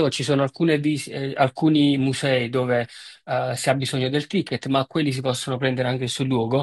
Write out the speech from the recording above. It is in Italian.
ci sono alcune vis- eh, alcuni musei dove, eh, si ha bisogno del ticket, ma quelli si possono prendere anche sul luogo.